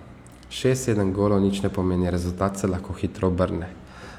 Šest, sedem golov nič ne pomeni, rezultat se lahko hitro obrne.